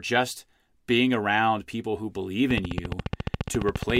just being around people who believe in you to replace